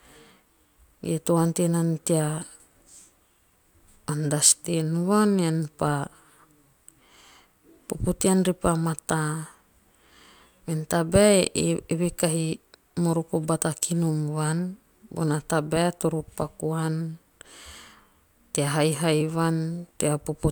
ge to ante nana tea 'understand'vuan ean pa popo tean repa mataa. Mene tabae e eve kahi moroko bata kinom vuan. bona tabae toro paku an. tea haihai vuan tea popo